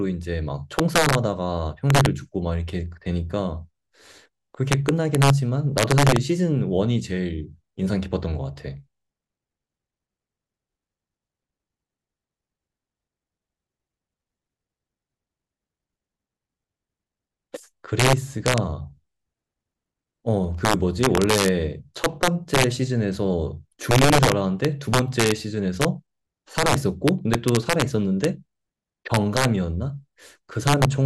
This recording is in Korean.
이제 막 총싸움하다가 형제들 죽고 막 이렇게 되니까 그렇게 끝나긴 하지만 나도 사실 시즌 1이 제일 인상 깊었던 것 같아. 그레이스가 어, 그 뭐지? 원래 첫 번째 시즌에서 죽는 줄 알았는데 두 번째 시즌에서 살아 있었고 근데 또 살아 있었는데 경감이었나? 그 사람이 총을